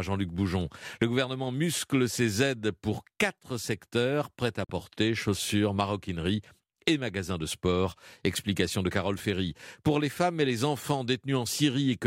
Jean-Luc Boujon. Le gouvernement muscle ses aides pour quatre secteurs, prêt-à-porter, chaussures, maroquinerie et magasins de sport. Explication de Carole Ferry. Pour les femmes et les enfants détenus en Syrie et que